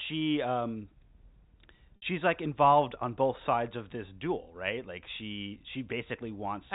she um, she's like involved on both sides of this duel, right? Like she she basically wants.